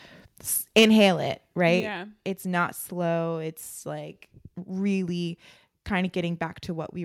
s- inhale it, right? Yeah. It's not slow. It's like really kind of getting back to what we